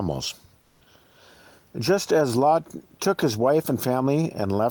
animals. Just as Lot took his wife and family and left